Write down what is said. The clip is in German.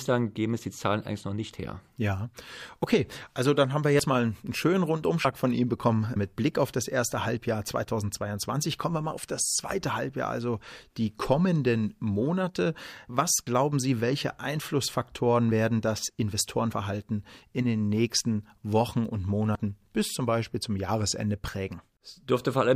Bislang geben es die Zahlen eigentlich noch nicht her. Ja, okay. Also dann haben wir jetzt mal einen schönen Rundumschlag von Ihnen bekommen mit Blick auf das erste Halbjahr 2022. Kommen wir mal auf das zweite Halbjahr, also die kommenden Monate. Was glauben Sie, welche Einflussfaktoren werden das Investorenverhalten in den nächsten Wochen und Monaten bis zum Beispiel zum Jahresende prägen? Es dürfte vor allem